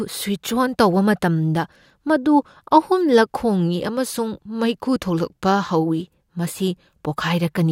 Switch on ꯇꯧꯕ ꯃꯇꯝꯗ, ꯃꯗꯨ ꯑꯍꯨꯝꯂꯛ ꯈꯣꯡꯢ ꯑꯃꯁꯨꯡ ꯃꯩꯈꯨ ꯊꯣꯛꯂꯛꯄ ꯍꯧꯏ꯫ ꯃꯁꯤ ꯄꯣꯈꯥꯏꯔꯛꯀꯅꯤ